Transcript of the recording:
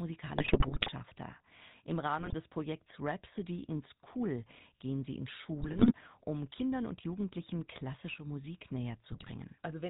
musikalische Botschafter. Im Rahmen des Projekts Rhapsody in School gehen sie in Schulen, um Kindern und Jugendlichen klassische Musik näher zu bringen. Also wenn